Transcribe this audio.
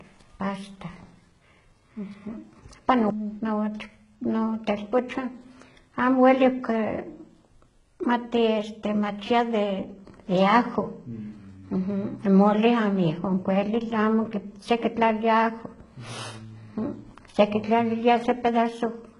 pasta, pano no notelpochwah amo wel kimachia de ajo, mole amo yehon kiwelili sekitlalilia ajo, sekitlalilia se pedazo